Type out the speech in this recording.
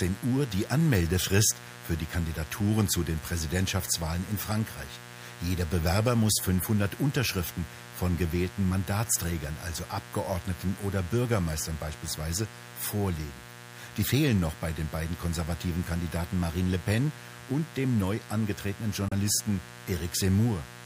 Uhr die Anmeldefrist für die Kandidaturen zu den Präsidentschaftswahlen in Frankreich. Jeder Bewerber muss 500 Unterschriften von gewählten Mandatsträgern, also Abgeordneten oder Bürgermeistern beispielsweise, vorlegen. Die fehlen noch bei den beiden konservativen Kandidaten Marine Le Pen und dem neu angetretenen Journalisten Eric Zemmour.